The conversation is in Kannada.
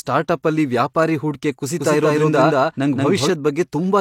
ಸ್ಟಾರ್ಟಪ್ಪಲ್ಲಿ ವ್ಯಾಪಾರೀ ಹೂಡ್ಕೆ ಕುಸೀತಾ ಇರೋದ್ರಿಂದ ನಂಗ್ ಭವಿಷ್ಯದ್ ಬಗ್ಗೆ ತುಂಬಾ